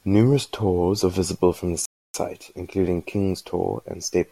Numerous tors are visible from the site, including King's Tor and Staple